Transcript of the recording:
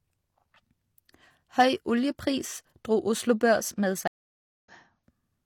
Høy oljepris dro Oslo Børs med opp.